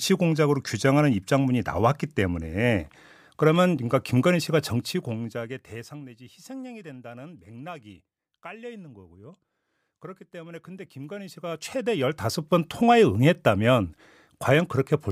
공작으로 규정하는 입장문이 나왔기 때문에 그러면 그러니까 김건희 씨가 정치 공작의 대상 내지 희생양이 된다는 맥락이 깔려 있는 거고요. 그렇기 때문에 근데 김건희 씨가 최대 15번 통화에 응했다면 과연 그렇게 볼